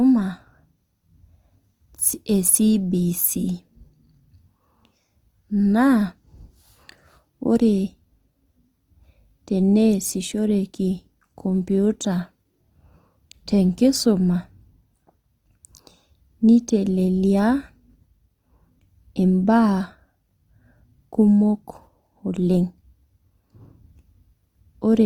e CBC.naa ore teneesishoreki computer te nkisuma. niteleliaa imbaa kumok oleng. ore